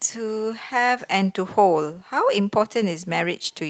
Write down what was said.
to have and to hold how important is marriage to